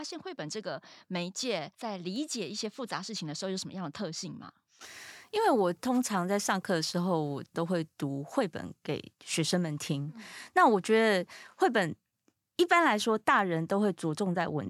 现绘本这个媒介在理解一些复杂事情的时候有什么样的特性吗？因为我通常在上课的时候，我都会读绘本给学生们听。那我觉得绘本。一般来说，大人都会着重在文